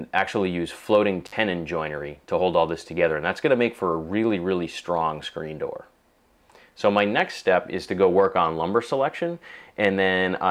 actually use floating tenon joinery to hold all this together. And that's gonna make for a really, really strong screen door. So my next step is to go work on lumber selection and then I